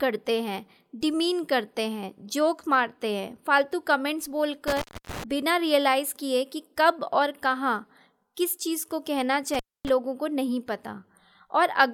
करते हैं डिमीन करते हैं जोक मारते हैं फालतू कमेंट्स बोलकर बिना रियलाइज़ किए कि कब और कहाँ किस चीज़ को कहना चाहिए लोगों को नहीं पता और